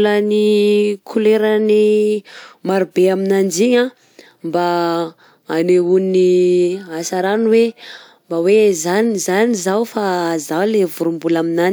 ny kolerany maro be aminanjy igny anh mba hanehoany hasaragny hoe mba hoe izany izany zaho fa zaho le vorombola aminanjy.